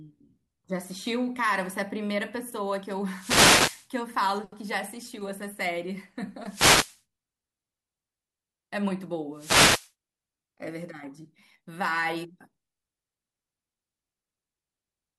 Já assistiu? Cara, você é a primeira pessoa que eu, que eu falo que já assistiu essa série. É muito boa, é verdade. Vai.